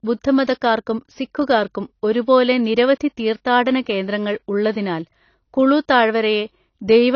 ബുദ്ധമതക്കാർക്കും സിഖുകാർക്കും ഒരുപോലെ നിരവധി തീർത്ഥാടന കേന്ദ്രങ്ങൾ ഉള്ളതിനാൽ കുളു താഴ്‌വരയെ